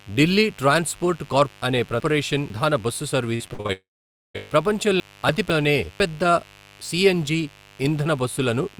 Delhi transport corporation అనే ప్రధాన bus service provider, ప్రపంచంలోనే అతిపెద్ద సిఎన్జి ఇంధన బస్సులను